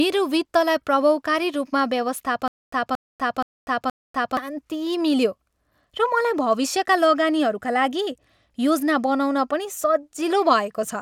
मेरो वित्तलाई प्रभावकारी रूपमा व्यवस्थापन शान्ति मिल्यो र मलाई भविष्यका लगानीहरूका लागि योजना बनाउन पनि सजिलो भएको छ।